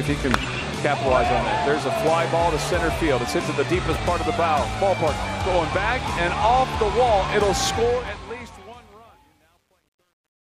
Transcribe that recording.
if he can capitalize on that. There's a fly ball to center field. It's hit to the deepest part of the bow. Ballpark going back and off the wall. It'll score at least one run. And now playing third base